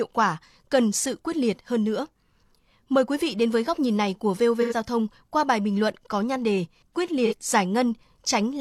hiệu quả, cần sự quyết liệt hơn nữa. Mời quý vị đến với góc nhìn này của VOV Giao thông qua bài bình luận có nhan đề Quyết liệt giải ngân tránh